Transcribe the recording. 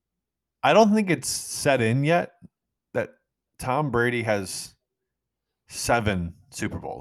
I don't think it's set in yet that Tom Brady has seven Super Bowls.